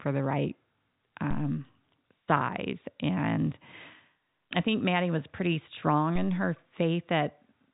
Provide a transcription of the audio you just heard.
for the right um, size. And I think Madi was pretty strong in her faith at